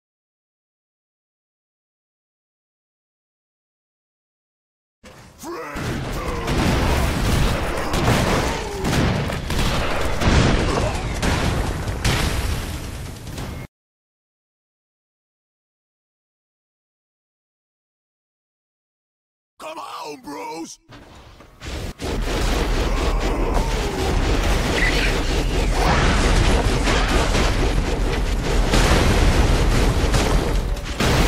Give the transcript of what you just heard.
Freedom! Uh, Come on, Bruce! Oh!